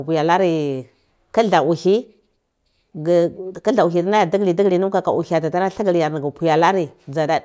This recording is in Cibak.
pwi alari kilda uhi nti na tigi tigi kaka uhi gu pwi alari dza da